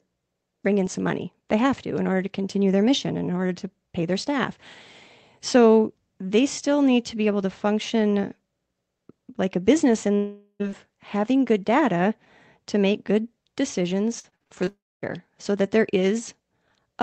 bring in some money. They have to in order to continue their mission, in order to pay their staff. So they still need to be able to function like a business in of having good data to make good decisions for the future so that there is a